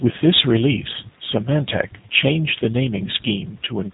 With this release, Symantec changed the naming scheme to